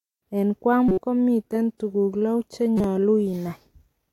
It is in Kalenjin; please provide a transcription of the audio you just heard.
En Guam gomiten tuguu lou chenyolu inai.